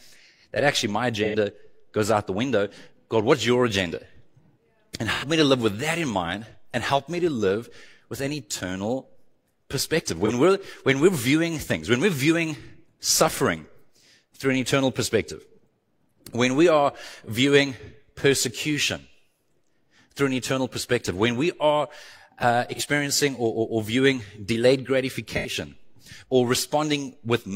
that actually my agenda goes out the window. God, what's your agenda? And help me to live with that in mind and help me to live with an eternal perspective. When we're, when we're viewing things, when we're viewing suffering through an eternal perspective, when we are viewing persecution through an eternal perspective, when we are uh, experiencing or, or, or viewing delayed gratification, or responding with